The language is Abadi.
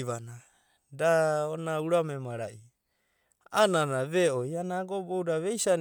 a'akaivanai da ona urame mara'i, a'anana ve'o iana ago boudadai veisani'u